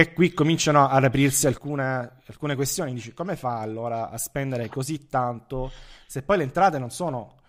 che qui cominciano ad aprirsi alcune, alcune questioni. Dici, come fa allora a spendere così tanto se poi le entrate non sono